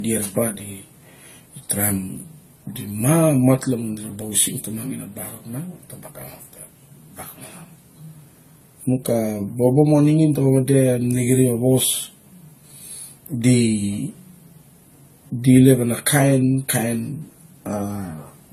Di eraba di taraim, di ma mat la mun di ra ba oxis tuma ngin a barok ma, ne ta ba kamap opa a bak maran. Ne ka bobo mo nixin ta ba wade enexinip a was di ilep kainkain